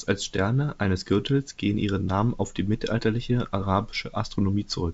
als Sterne eines Gürtels gehen ihre Namen auf die mittelalterliche arabische Astronomie zurück.